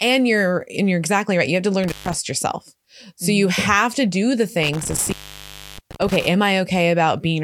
And you're and you're exactly right. You have to learn trust yourself so you mm-hmm. have to do the things am I okay about being